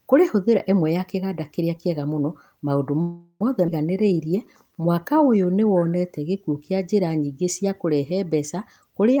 Kũrĩ hũthĩra ĩmwe ya kĩganda kĩrĩa kĩega mũno maũndo mothe maigananĩirie, mwaka ũyũ nĩwonete gĩkũo kĩa njĩra nyingĩ cia kũrehe mbeca kũrĩ